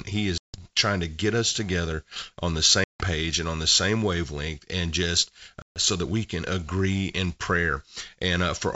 He is trying to get us together on the same page and on the same wavelength and just so that we can agree in prayer. And uh, for